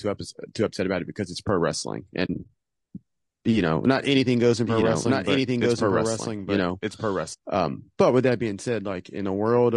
too, up, too upset about it because it's pro wrestling, and you know, not anything goes in pro wrestling, but it's pro wrestling, you know. Um, but with that being said, like in a world